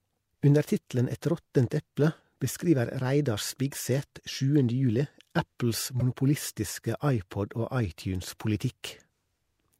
Under tittelen "Et råttent eple" beskriver Reidar Spigseth 7. juli Apples monopolistiske iPod- og iTunes-politikk.